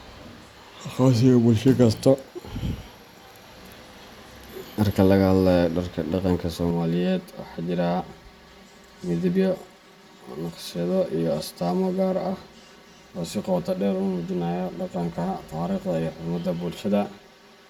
bulsho kasta. Marka laga hadlayo dharka dhaqanka Soomaaliyeed, waxaa jira midabyo, naqshado, iyo astaamo gaar ah oo si qoto dheer u muujinaya dhaqanka, taariikhda, iyo xurmada bulshada.